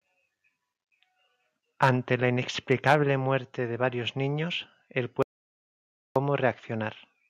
Ante la inexplicable muerte de varios niños, el pueblo cómo reaccionar.